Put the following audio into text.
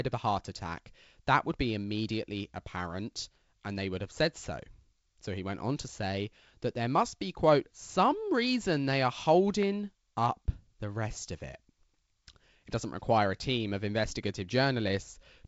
of a heart attack, that would be immediately apparent and they would have said so. So he went on to say that there must be, quote, some reason they are holding up the rest of it. It doesn't require a team of investigative journalists